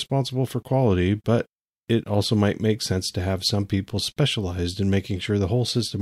responsible for quality, but it also might make sense to have some people specialized in making sure the whole system